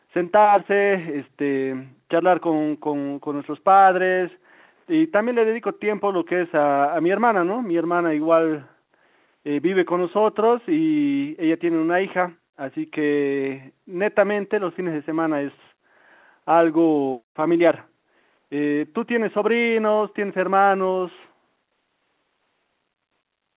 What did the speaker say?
sentarse, este, charlar con, con- con nuestros padres y también le dedico tiempo lo que es a, a mi hermana, ¿no? Mi hermana igual eh, vive con nosotros y ella tiene una hija, así que netamente los fines de semana es algo familiar. Eh, ¿tú tienes sobrinos, tienes hermanos?